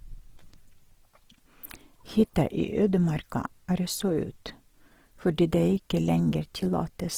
Hytta i ødemarka er også ut, fordi det ikke lenger tillates